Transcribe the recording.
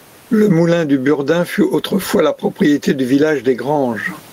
Le moulin du Burdin fut autrefois la propriété du village des Granges.